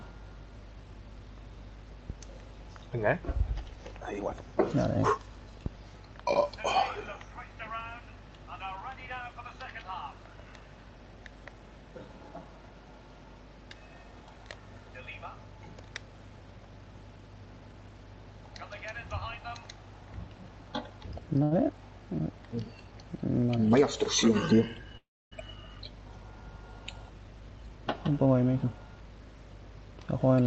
Venga, eh. Da igual. Vale. Oh, Vaya tío un poco ahí Se juega en